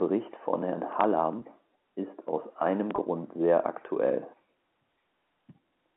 Bericht von Herrn Hallam ist aus einem Grund sehr aktuell.